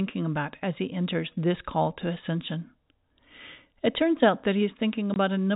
thinking about as he enters this call to ascension it turns out that he's thinking about a number